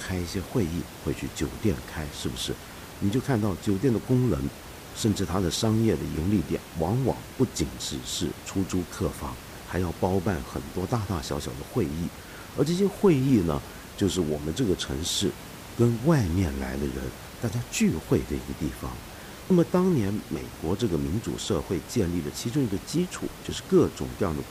开一些会议会去酒店开，是不是？你就看到酒店的功能。甚至它的商业的盈利点往往不仅只是出租客房，还要包办很多大大小小的会议，而这些会议呢，就是我们这个城市跟外面来的人大家聚会的一个地方。那么当年美国这个民主社会建立的其中一个基础，就是各种各样的